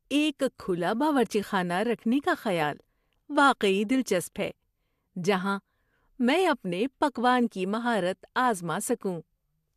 ایک کھلا باورچی خانہ رکھنے کا خیال واقعی دلچسپ ہے جہاں میں اپنے پکوان کی مہارت آزما سکوں۔